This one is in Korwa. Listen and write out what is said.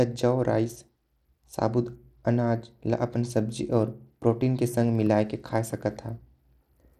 जो राइस सबूत अनाज ल अपन सब्जी आऊ। प्रोटीन के संग मिलाए के खाए सकत हो